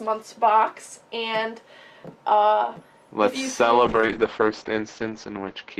month's box and. Uh, Let's celebrate the first instance in which